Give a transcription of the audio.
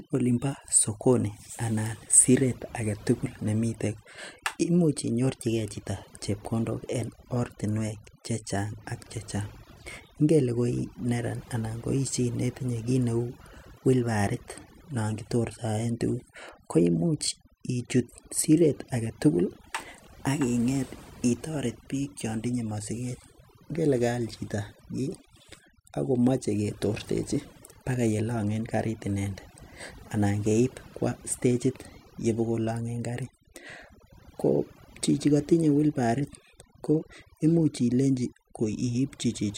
olinbo sokoni anan siret aketugul koimuch inyorchigei chito rapiseik en ortinwek chechang',ingele koi neran anan itinye wilbarit non kitortoen tukuk koimuch ichut siret aketugul akitoret biik chon tinye mosiket ingele kaal chito akomoche ketorchechi akoi yelong'en karit ko imuch iipchi